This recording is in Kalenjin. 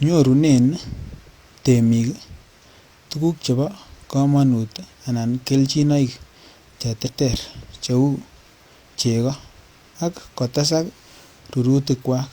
nyorunen temik ii tuguk chebo komonut anan kelchinoik che terter che uu chego ak kotesak rurutikwak